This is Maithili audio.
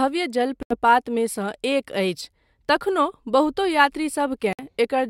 भव्य जलप्रपातमे सँ एक अछि तखनो बहुतो यात्रीसभकेँ एकर